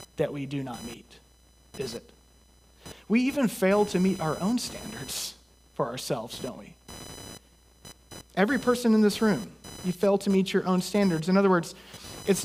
that we do not meet, is it? We even fail to meet our own standards for ourselves, don't we? Every person in this room, you fail to meet your own standards. In other words, it's